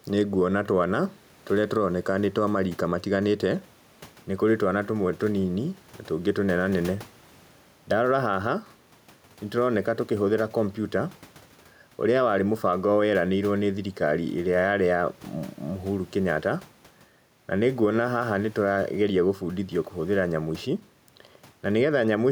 nĩnguona twana, tũrĩa tũroneka nĩ twa marika matiganĩte, nĩ kũrĩ twana tũmwe tũnini, na tũngĩ tũnenanene. Ndarora haha, nĩ tũroneka tũkĩhũthĩra kompiuta, ũrĩa warĩ mũbango ũrĩa weranĩirwo nĩ thirikari ĩrĩa yarĩ ya mmh Uhuru Kenyatta, na nĩnguona haha nĩ tũragerio gũbundithio kũhũthĩra nyamũ ici, na nĩgetha nyamũ